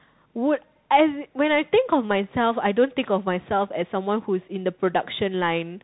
would as in when I think of myself I don't think of myself as someone who is in the production line